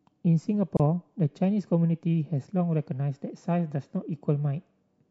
in Singapore the Chinese community has long recognised that size does not equal might